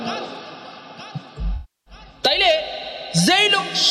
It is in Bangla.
তাইলে যেই লোক